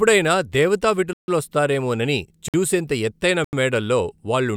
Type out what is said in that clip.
ఎప్పుడైనా దేవతా విటులొస్తారేమో నని చూసేంత ఎ్తౖతెన మేడల్లో వాళ్ళుండేది!